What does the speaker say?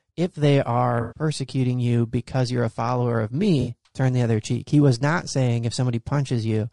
If they are persecuting you because you're a follower of me, turn the other cheek." He was not saying if somebody punches you,